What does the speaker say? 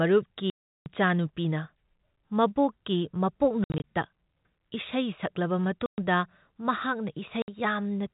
ꯃꯔꯨꯞꯀꯤ ꯃꯆꯥꯅꯨꯄꯤꯅ ꯃꯕꯣꯛꯀꯤ ꯃꯄꯣꯛ ꯅꯨꯃꯤꯠꯇ ꯏꯁꯩ ꯁꯛꯂꯕ ꯃꯇꯨꯡꯗ ꯃꯍꯥꯛꯅ ꯏꯁꯩ ꯌꯥꯝꯅ